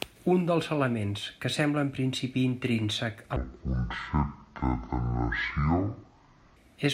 Un dels elements que sembla en principi intrínsec al concepte de nació